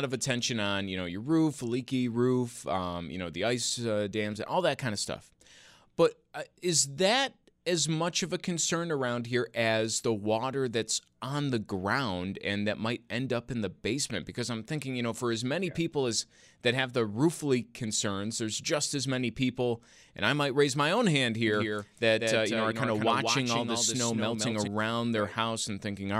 of attention on you know your roof, leaky roof, um, you know the ice uh, dams, and all that kind of stuff. But uh, is that as much of a concern around here as the water that's on the ground and that might end up in the basement because I'm thinking, you know, for as many people as that have the roof leak concerns, there's just as many people, and I might raise my own hand here that uh, you know are kind of watching all this snow melting around their house and thinking, all